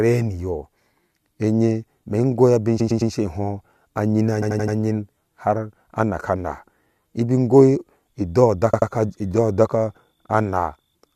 niyo ɛnye meingoi abinse ho a nyin anyin har anaka naah ibin goi idoh daka idoh daka anaa